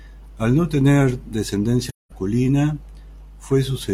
Al no tener descendencia masculina, fue sucedido